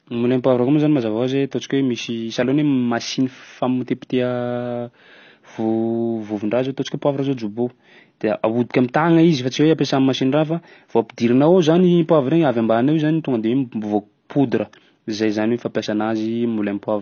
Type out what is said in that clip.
Moulin poivre koa moa zany mazava hoazy hoe ataontsika hoe misy sahalan'ny hoe machine fi- famotipoteha vô- vovon-draha zao ataontsika hoe poivre zao jobo de ahodika am'tagna izy fa tsy hoe ampiasà masinin-draha fa vao ampidirinao ao zany i poivre igny avy ambany ao i zany tonga de igny mivoaky poudra, zay zany fampiasà anazy moulin poivre.